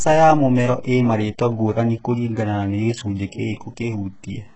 ya mũmero ĩ marĩtwa ngũrani kũringana na nĩ gĩcunje kĩrĩkũ kĩhutie.